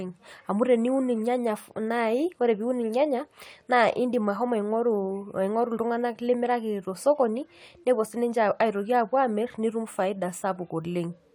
,amu teniun irnyanya nai naa indim ashomo aingoru , aingoru iltunganak limiraki tosokonin nepuo sininche aitoki amir nitum faida sapuk oleng.